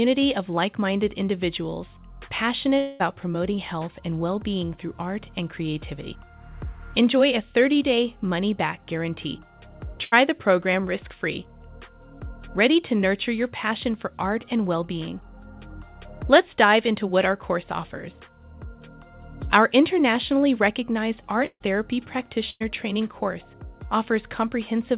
community of like-minded individuals passionate about promoting health and well-being through art and creativity. Enjoy a 30-day money-back guarantee. Try the program risk-free. Ready to nurture your passion for art and well-being. Let's dive into what our course offers. Our internationally recognized art therapy practitioner training course offers comprehensive